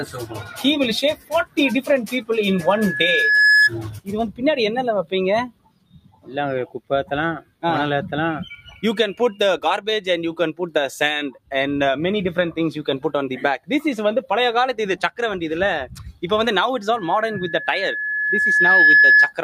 shave பண்ணுவோம் he will shave forty different people in one day இது வந்து பின்னாடி என்னென்ன வைப்பீங்க எல்லாம் குப்பை ஏற்றலாம் மணல் ஏற்றலாம் you can put the garbage and you can put the sand and uh, many different things you can put on the back this is வந்து பழைய காலத்து இது சக்கர வண்டி இதில் இப்போ வந்து now it's all modern with the tire this is now with the chakram